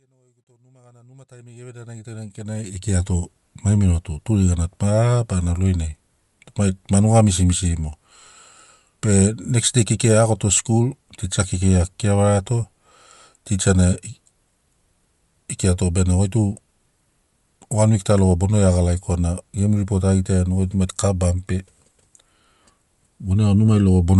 genogoiguto numa gana numa tarimari geve danagito neganai e kirato mai mero tu turigana mabarana lorinai mai manuga misi misiri mogo be neks dei kekei a iagoto skul ticha kekei a kira varaiato ticha na e kirato benamo goitu wan wiki ta logo bono iagaragi korana gemu ripot a gitaiani goi tu maitu ka bamp be bono iago numai logo bono